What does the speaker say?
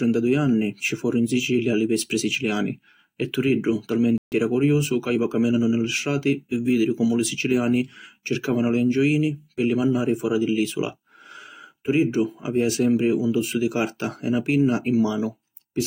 trentadui anni ci foru in Sicilia li Vespri Siciliani e Turiddu talmenti era curiusu ca jiva caminannu ni li strati pi vidiri comu li siciliani circavanu a li Angioini pi li mannari fora di l’isula. Turiddu avìa sempri un tozzu di carta e na pinna in manu pi